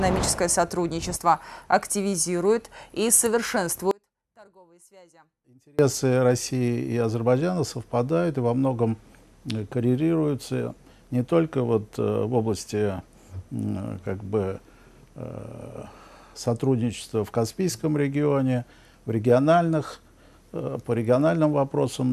экономическое сотрудничество, активизируют и совершенствуют торговые связи? Интересы России и Азербайджана совпадают и во многом коррелируются не только вот э, в области как бы э, сотрудничества в Каспийском регионе, в региональных, э, по региональным вопросам,